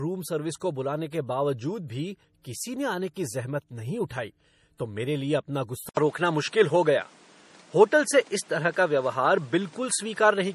Room service को बुलाने के बावजूद भी किसी ने आने की ज़हमत नहीं उठाई तो मेरे लिए अपना गुस्सा रोकना मुश्किल हो गया। होटल से इस तरह का व्यवहार बिलकुल स्वीकार नहीं